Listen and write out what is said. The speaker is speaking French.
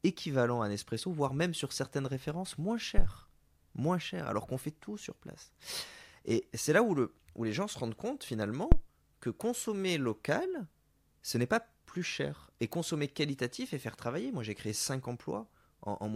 équivalent à un espresso, voire même sur certaines références moins cher. Moins cher, alors qu'on fait tout sur place. Et c'est là où, les gens se rendent compte finalement que consommer local, ce n'est pas plus cher. Et consommer qualitatif et faire travailler. Moi j'ai créé 5 emplois en,